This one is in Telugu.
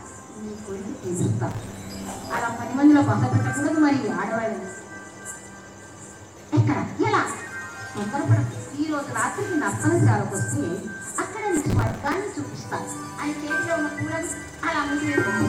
నీ కోరిక తీసుకుంటా అలా పది మందిలో బాధపడకూడదు మరి ఆడవాళ్ళని ఎక్కడ ఎలా తొందరపడ ఈ రోజు రాత్రికి నప్పని సేవకు వస్తే స్వర్గాన్ని చూపిస్తాను ఆయన చేతిలో ఉన్న పూలను అలా